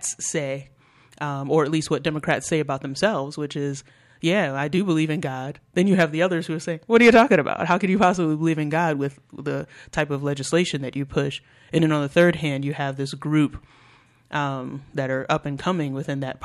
say um, or at least what democrats say about themselves which is yeah i do believe in god then you have the others who are saying what are you talking about how could you possibly believe in god with the type of legislation that you push and then on the third hand you have this group um, that are up and coming within that